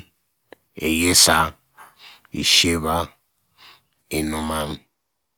yisa, siyeva, inuman,